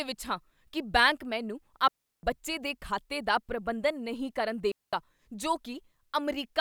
ਵਿੱਚ ਹਾਂ ਕੀ ਬੈਂਕ ਮੈਨੂੰ ਬੱਚੇ ਦੇ ਖਾਤੇ ਦਾ ਪ੍ਰਬੰਧਨ ਨਹੀਂ ਕਰਨ ਦੇਵੇਗਾ ਜੋ ਕੀ ਅਮਰੀਕਾ